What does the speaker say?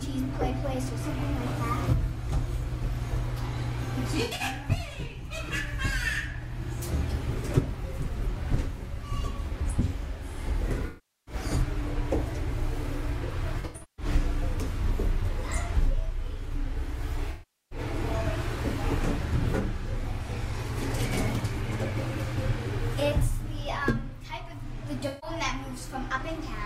Cheese play place or something like that. It's the um, type of the dome that moves from up and